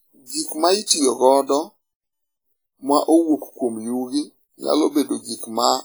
Gik ma itiyogo ma owuok kuom yugi nyalo bedo gik